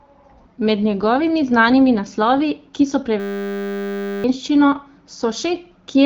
Med njegovimi znanimi naslovi, ki so slovenščino, so še Kje